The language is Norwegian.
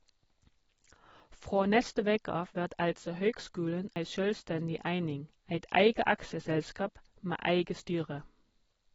Frå neste veke av vert altså høgskulen ei sjølvstendig eining, eit eige aksjeselskap med eige styre.